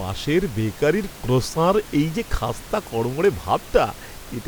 পাশের বেকারির ক্রোস্যাঁর এই যে খাস্তা কড়মড়ে ভাবটা, এটা